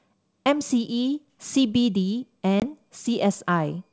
M C E C B D and C S I